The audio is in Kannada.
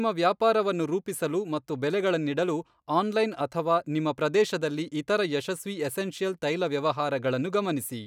ವ್ಯಾಪಾರವನ್ನು ರೂಪಿಸಲು ಮತ್ತು ಬೆಲೆಗಳನ್ನಿಡಲು, ಆನ್ಲೈನ್ ಅಥವಾ ನಿಮ್ಮ ಪ್ರದೇಶದಲ್ಲಿ ಇತರ ಯಶಸ್ವಿ ಎಸೆನ್ಷಿಯಲ್ ತೈಲ ವ್ಯವಹಾರಗಳನ್ನು ಗಮನಿಸಿ.